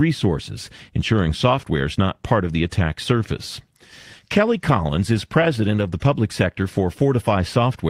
resources, ensuring software is not part of the attack surface. Kelly Collins is president of the public sector for Fortify Software,